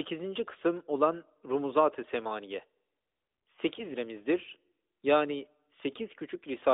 8. kısım olan Rumuzat-ı Semaniye. 8 remizdir, yani 8 küçük